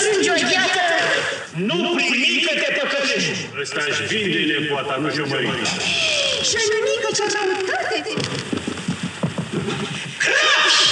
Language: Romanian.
strânge o gheată nu primi că te păcălești. Ăsta își vinde nepoata, nu și-o mărită. mică, ce răutate!